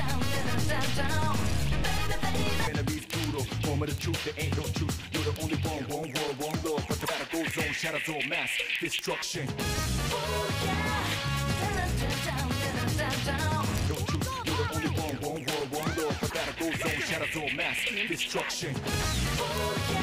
Enemies brutal. form of the truth, there ain't no truth. You're the only one, one world, one love. But the battle goes on, shadows all mass destruction. Oh, yeah. shadows all mass destruction. Oh, yeah.